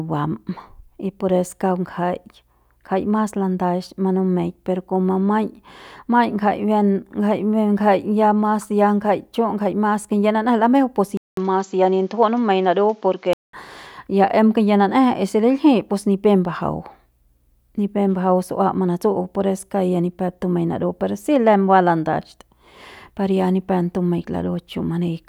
bam y pure kauk ngjai ngjai mas landax manumeik per koma maiñ maiñ ngjai bien ngjai bien ngjai ya mas ngjai chu ngjai mas kingie nan'eje lamejeu pus ya mas ni tuju'u munumei naru por ke ya em kingiep nan'eje y si liljiñ ni pep mbajau ni pep mbajau su'ua manatsu'u pures kauk ya ni pep tumei naru per si lem ba landach per ya ni pep tumeik larut chumani